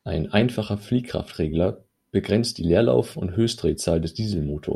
Ein einfacher Fliehkraftregler begrenzt die Leerlauf- und Höchstdrehzahl des Dieselmotors.